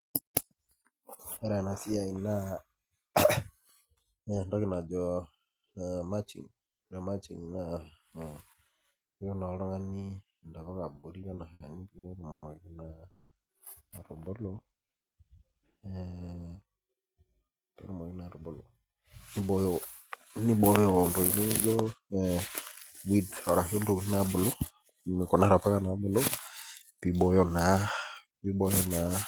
Ore ena siai naa entoki najo mulching. Ore mulching elo apik oltung'ani ntokitin abori ele chani, pee etumoki naa atubulu, peibooyo intokitin naa naijo weeds, arashu intokitin naabulu, peibooyo naa